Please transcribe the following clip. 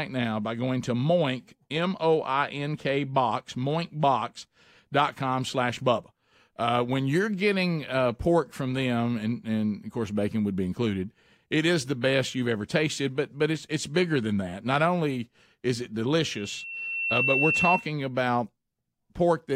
now by going to Moink, M O I N K box, moinkbox.com slash Bubba. Uh, when you're getting uh, pork from them, and, and of course, bacon would be included, it is the best you've ever tasted, but, but it's, it's bigger than that. Not only is it delicious, uh, but we're talking about pork that